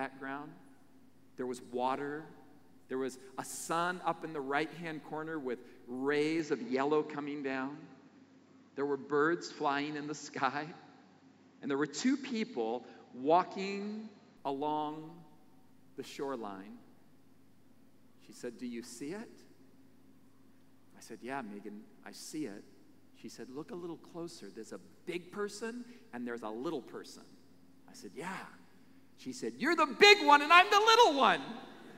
background. There was water there was a sun up in the right hand corner with rays of yellow coming down. There were birds flying in the sky. And there were two people walking along the shoreline. She said, Do you see it? I said, Yeah, Megan, I see it. She said, Look a little closer. There's a big person and there's a little person. I said, Yeah. She said, You're the big one and I'm the little one.